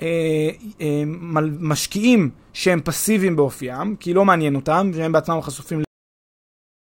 אה, אה, משקיעים שהם פסיביים באופיים, כי לא מעניין אותם, שהם בעצמם חשופים